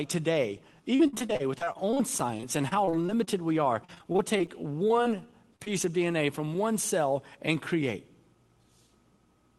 today, even today, with our own science and how limited we are, we'll take one piece of DNA from one cell and create.